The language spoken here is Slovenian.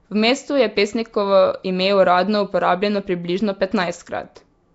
V mestu je pesnikovo ime uradno uporabljeno približno petnajstkrat.